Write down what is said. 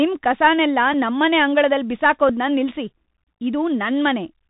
ನಿಮ್ ಕಸನೆಲ್ಲ ನಮ್ಮನೆ ಅಂಗಳದಲ್ಲಿ ಬಿಸಾಕೋದನ್ನ ನಿಲ್ಸಿ. ಇದು ನನ್ ಮನೆ,